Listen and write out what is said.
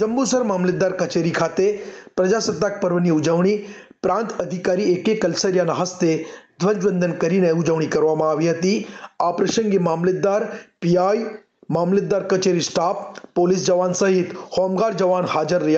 જંબુસર મામલતદાર કચેરી ખાતે પ્રજાસત્તાક પર્વની ઉજવણી પ્રાંત અધિકારી એકે કલસરિયાના હસ્તે ધ્વજવંદન કરીને ઉજવણી કરવામાં આવી હતી આ પ્રસંગે મામલતદાર પીઆઈ મામલતદાર કચેરી સ્ટાફ પોલીસ જવાન સહિત હોમગાર્ડ જવાન હાજર